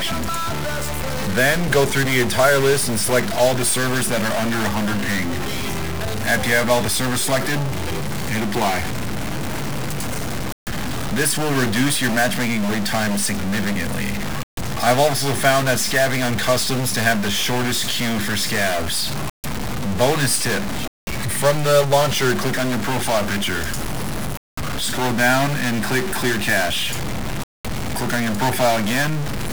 Then go through the entire list and select all the servers that are under 100 ping. After you have all the servers selected, Hit apply. This will reduce your matchmaking wait time significantly. I've also found that scavving on customs to have the shortest queue for Scavs. Bonus tip. From the launcher, click on your profile picture. Scroll down and click clear cache. Click on your profile again